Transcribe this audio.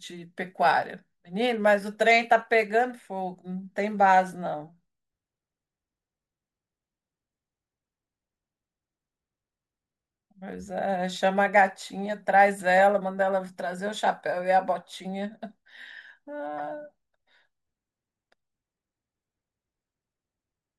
de pecuária. Menino, mas o trem tá pegando fogo, não tem base, não. Mas é, chama a gatinha, traz ela, manda ela trazer o chapéu e a botinha.